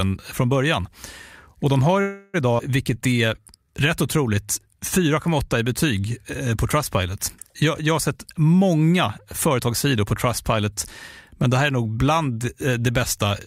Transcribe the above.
från början. Och de har idag, vilket är rätt otroligt, 4,8 i betyg eh, på Trustpilot. Jag, jag har sett många företagssidor på Trustpilot, men det här är nog bland eh, det bästa